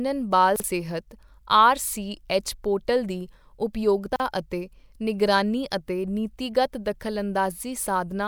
ਬਾਲ ਸਿਹਤ RCH portal ਦੀ ਉਪਯੋਗਤਾ ਅਤੇ ਨਿਗਰਾਨੀ ਅਤੇ ਨੀਤੀਗਤ ਦਖਲਅੰਦਾਜ਼ੀ ਸਾਧਨਾਂ